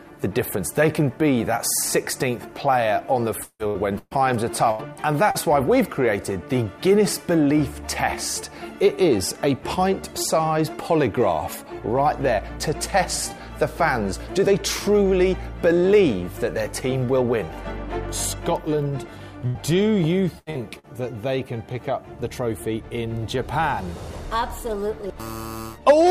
the difference. They can be that 16th player on the field when times are tough. And that's why we've created the Guinness Belief Test. It is a pint sized polygraph right there to test the fans. Do they truly believe that their team will win? Scotland do you think that they can pick up the trophy in Japan? Absolutely.